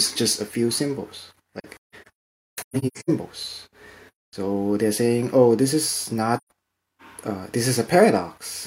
is just a few symbols, like less than 20 symbols. So they're saying, oh, this is not, uh, this is a paradox.